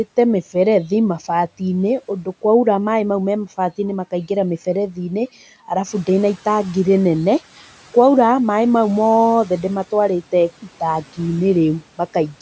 mĩberethi mabati-inĩ, ũndũ kwaura maĩ mau me mabati-inĩ makaingĩra mĩberethi-inĩ, arabu ndĩna itangi rĩnene, kwaura, maĩ mau mothe ndĩmatwarĩte itangi-inĩ rĩu, makaingĩra